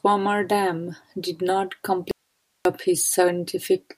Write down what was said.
Swammerdam did not completely up his scientific